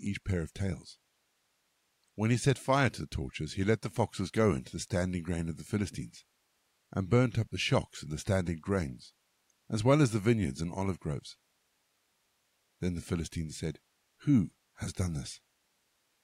each pair of tails. When he set fire to the torches, he let the foxes go into the standing grain of the Philistines, and burnt up the shocks of the standing grains, as well as the vineyards and olive groves. Then the Philistines said, Who has done this?